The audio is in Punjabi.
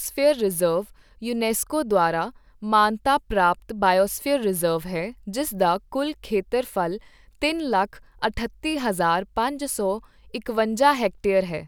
ਬਾਇਓਸਫੀਅਰ ਰਿਜ਼ਰਵ ਯੂਨੈਸਕੋ ਦੁਆਰਾ ਮਾਨਤਾ ਪ੍ਰਾਪਤ ਬਾਇਓਸਫੀਅਰ ਰਿਜ਼ਰਵ ਹੈ, ਜਿਸ ਦਾ ਕੁੱਲ ਖੇਤਰਫ਼ਲ ਤਿੰਨ ਲੱਖ ਅਠੱਤੀ ਹਜ਼ਾਰ ਪੰਜ ਸੌ ਇਕਵੰਜਾ ਹੈਕਟੇਅਰ ਹੈ।